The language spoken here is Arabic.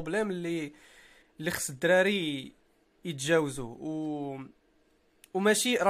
بروبليم اللي اللي خص الدراري يتجاوزوا و وماشي راه